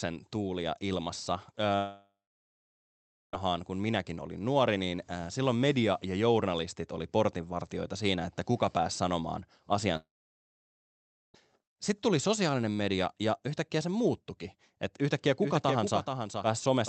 tuulia ilmassa. Äh, vanhaan, kun minäkin olin nuori, niin äh, silloin media ja journalistit oli portinvartioita siinä, että kuka pääsi sanomaan asiansa Sitten tuli sosiaalinen media ja yhtäkkiä se muuttuki, Että yhtäkkiä kuka tahansa pääsi somessa sanomaan